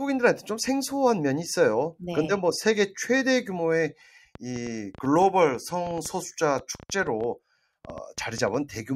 한국인들한테 좀 생소한 면이 있어요. 네. 근데 뭐 세계 최대 규모의 이 글로벌 성소수자 축제로 어, 자리 잡은 대규모